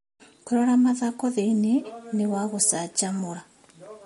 Kũrora mathako thĩiniĩ nĩ wa gũcanjamũra.